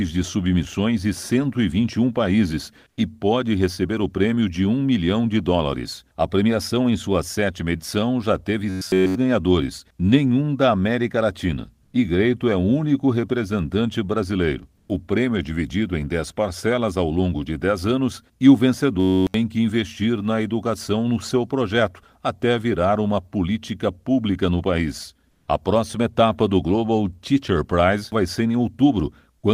de submissões e 121 países e pode receber o prêmio de um milhão de dólares. A premiação, em sua sétima edição, já teve seis ganhadores, nenhum da América Latina. E Greito é o único representante brasileiro. O prêmio é dividido em 10 parcelas ao longo de 10 anos e o vencedor tem que investir na educação no seu projeto até virar uma política pública no país. A próxima etapa do Global Teacher Prize vai ser em outubro,